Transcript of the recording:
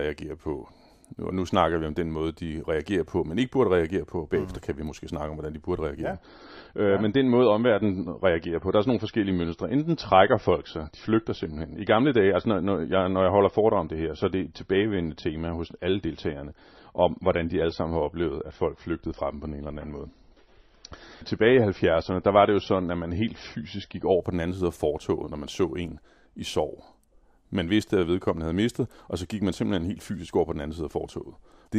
reagere på. Nu, nu snakker vi om den måde, de reagerer på, men ikke burde reagere på. Bagefter mm. kan vi måske snakke om, hvordan de burde reagere. Ja. Øh, ja. Men den måde, omverdenen reagerer på, der er sådan nogle forskellige mønstre. Enten trækker folk sig, de flygter simpelthen. I gamle dage, altså når, når, jeg, når jeg holder foredrag om det her, så er det et tilbagevendende tema hos alle deltagerne, om hvordan de alle sammen har oplevet, at folk flygtede fra dem på en eller anden måde. Tilbage i 70'erne, der var det jo sådan, at man helt fysisk gik over på den anden side af fortoget, når man så en i sorg man vidste, at vedkommende havde mistet, og så gik man simpelthen helt fysisk over på den anden side af fortoget.